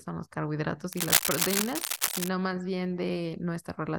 son los carbohidratos y las proteínas, sino más bien de nuestra